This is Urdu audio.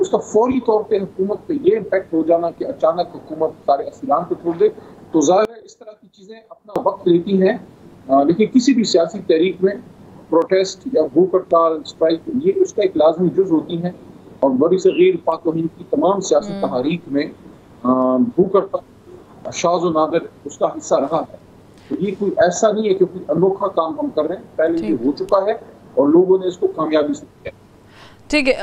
اس کا فوری طور پہ حکومت پہ یہ امپیکٹ ہو جانا کہ اچانک حکومت سارے اسلام کو چھوڑ دے تو ظاہر ہے اس طرح کی چیزیں اپنا وقت لیتی ہیں لیکن کسی بھی سیاسی تحریک میں پروٹیسٹ یا بھوک ہڑتال اسٹرائک یہ اس کا ایک لازمی جز ہوتی ہے اور بڑی صغیر پاک و ہند کی تمام سیاسی تحریک میں بھوک ہڑتال شاز و ناگر اس کا حصہ رہا ہے تو یہ کوئی ایسا نہیں ہے کہ کوئی انوکھا کام ہم کر رہے ہیں پہلے یہ ہو چکا ہے اور لوگوں نے اس کو کامیابی سے کیا ٹھیک ہے